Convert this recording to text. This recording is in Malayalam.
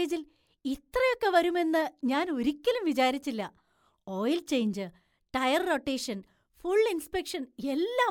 ഇത്രയൊക്കെ വരും എന്ന് ഞാൻ ഒരിക്കലും വിചാരിച്ചില്ല. Oil change, tyre rotation, full inspection എല്ലാം